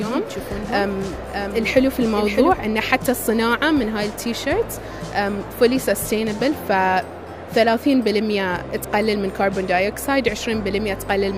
اليوم تشوفونهم الحلو في الموضوع أن حتى الصناعة من هاي التي شيرتس فولي سستينبل 30% تقلل من كربون دايوكسيد 20% تقلل